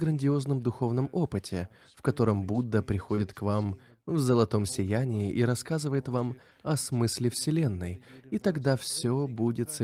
грандиозном духовном опыте, в котором Будда приходит к вам в золотом сиянии и рассказывает вам о смысле Вселенной, и тогда все будет